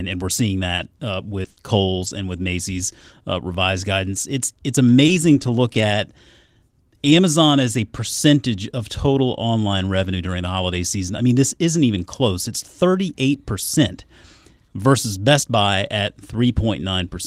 and we're seeing that uh, with Kohl's and with Macy's uh, revised guidance. It's, it's amazing to look at. Amazon as a percentage of total online revenue during the holiday season. I mean, this isn't even close. It's 38% versus Best Buy at 3.9%